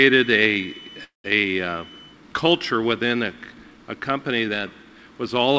created a, a uh, culture within a, a company that was all